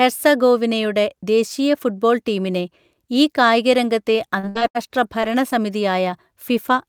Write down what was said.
ഹെർസഗോവിനയുടെ ദേശീയ ഫുട്ബോൾ ടീമിനെ ഈ കായികരംഗത്തെ അന്താരാഷ്ട്ര ഭരണ സമിതിയായ ഫിഫ